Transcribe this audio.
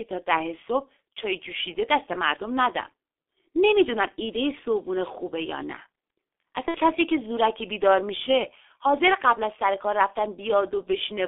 تا ده صبح چای جوشیده دست مردم ندم نمیدونم ایده صبحونه خوبه یا نه اصلا کسی که زورکی بیدار میشه حاضر قبل از سر کار رفتن بیاد و بشینه